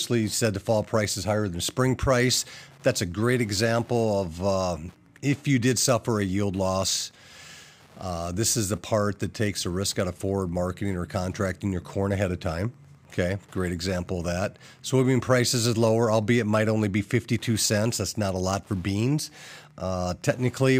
obviously said the fall price is higher than spring price. That's a great example of uh, if you did suffer a yield loss. Uh, this is the part that takes a risk out of forward marketing or contracting your corn ahead of time. Okay, great example of that. Soybean prices is lower, albeit might only be 52 cents. That's not a lot for beans. Uh, technically,